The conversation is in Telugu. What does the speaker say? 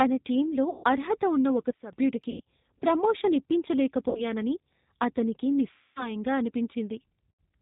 తన టీమ్లో అర్హత ఉన్న ఒక సభ్యుడికి ప్రొమోషన్ ఇప్పించలేకపోయానని అతనికి నిస్సహాయంగా అనిపించింది.